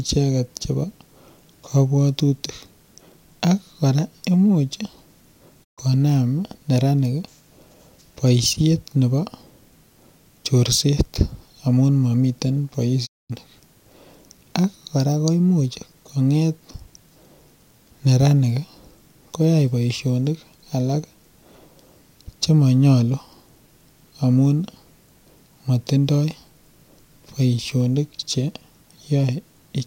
icheget chebo kabwatutik kora imuuch konaam neranik boishet nebo choriset amun mamiten boishonik ak kora koimuuch neranik koyait boishonik alak chemanyolu amun matindoi boishonik cheyoei ichek